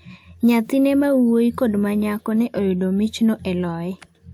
Nyathine ma wuoyi kod ma nyako ne oyudo michno e loye.